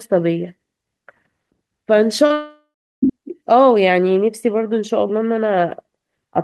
بيا فان شاء اه يعني نفسي برضو ان شاء الله ان انا